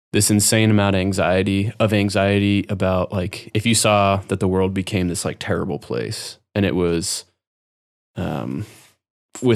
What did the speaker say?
this insane amount of anxiety of anxiety about like if you saw that the world became this like terrible place and it was um